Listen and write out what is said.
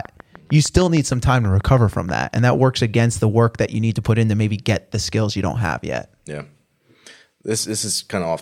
You still need some time to recover from that. And that works against the work that you need to put in to maybe get the skills you don't have yet. Yeah. This, this is kind of off